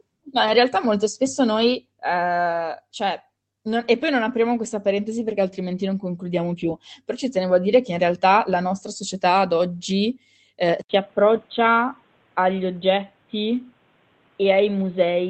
Ma in realtà molto spesso noi, eh, cioè, non, e poi non apriamo questa parentesi perché altrimenti non concludiamo più, però ci tenevo a dire che in realtà la nostra società ad oggi eh, si approccia agli oggetti e ai musei